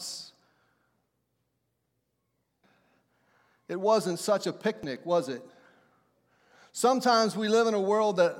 It wasn't such a picnic, was it? Sometimes we live in a world that,